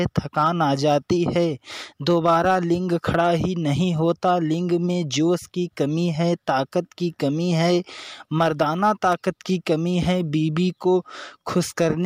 थकान आ जाती है दोबारा लिंग खड़ा ही नहीं होता लिंग में जोश की कमी है ताकत की कमी है मर्दाना ताकत की कमी है बीबी को खुश नाश करने